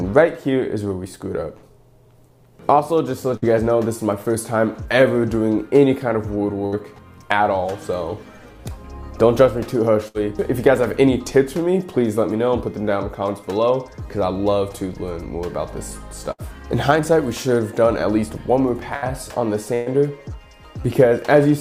right here is where we screwed up. Also, just to let you guys know, this is my first time ever doing any kind of woodwork at all, so don't judge me too harshly. If you guys have any tips for me, please let me know and put them down in the comments below because i love to learn more about this stuff. In hindsight, we should have done at least one more pass on the sander because as you